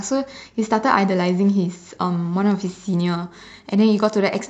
so he started idolizing his um one of his senior and then he got to the extent